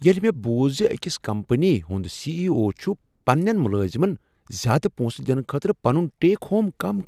ییٚلہ مےٚ بوٗز زِ أکس کمپنی ہنٛد سی ایی او چُھ پنٛنین ملٲزمن زیٛادٕ پونٛسہٕ دنہٕ خٲطرٕ پنن ٹیک ہوم کم